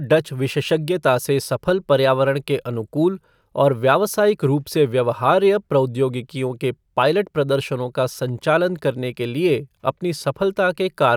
Dutch विशेषज्ञता से सफल पर्यावरण के अनुकूल और व्यावसायिक रूप से व्यवहार्य प्रौद्योगिकियों के पायलट प्रदर्शनों का संचालन करने के लिए अपनी सफलता के